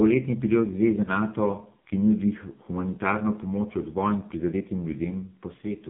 dolgoletni pilot zveze Nato, ki nudi humanitarno pomoč od vojn prizadetim ljudem po svetu.